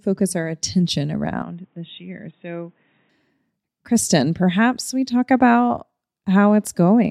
focus our attention around this year. So, Kristen, perhaps we talk about how it's going.